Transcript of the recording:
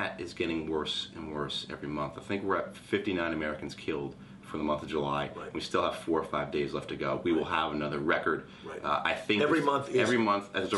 is getting worse and worse every month. I think we're at 59 Americans killed for the month of July. Right. We still have four or five days left to go. We right. will have another record. Right. Uh, I think every month. every month as a